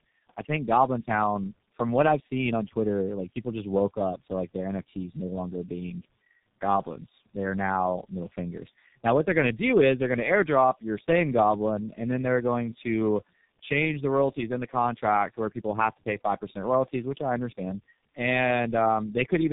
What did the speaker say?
I think Goblin Town, from what I've seen on Twitter, like people just woke up to like their NFTs no longer being goblins. They are now middle fingers. Now, what they're going to do is they're going to airdrop your same goblin, and then they're going to change the royalties in the contract where people have to pay 5% royalties, which I understand and um, they could even